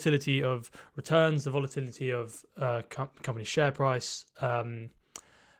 volatility of returns, the volatility of uh, company share price. Um,